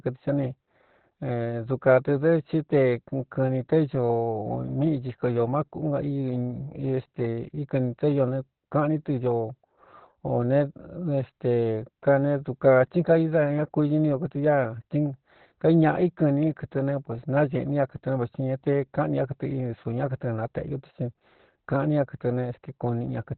kɨtɨ sá ne dukādɨ dɨ tsí te kɨɨnī té ño míꞌi ciko io má kūꞌú nka í i é stē íkɨnī té ñ né kaꞌní tɨ ñoo ō nééste kané du kā csín kaida ña kuiñɨní o kɨtɨ ña tí kai ñaꞌa í kɨꞌni kɨtɨ nɨ pus naēꞌní a kɨtɨ né veci ña te káꞌni ñá kɨtɨ íni sun ñá kɨtɨ natēꞌ iú tɨ xi kaꞌaní ña kɨtɨ neskekuꞌni ña